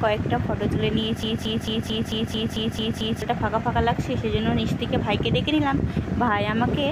কয়েকটা ফটো তুলে নিয়েছি কপালটা ফাঁকা ফাঁকা লাগছে সেজন্য নিচ থেকে ভাইকে ডেকে নিলাম ভাই আমাকে